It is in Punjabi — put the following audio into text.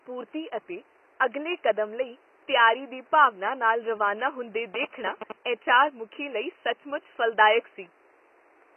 ਪੂਰਤੀ ਅਤੇ ਅਗਲੇ ਕਦਮ ਲਈ ਤਿਆਰੀ ਦੀ ਭਾਵਨਾ ਨਾਲ ਰਵਾਨਾ ਹੁੰਦੇ ਦੇਖਣਾ ਐੱਚਆਰ ਮੁਖੀ ਲਈ ਸੱਚਮੁੱਚ ਫ਼ਲਦਾਇਕ ਸੀ।